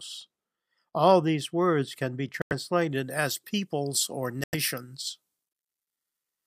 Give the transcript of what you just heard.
All these words can be translated as peoples or nations.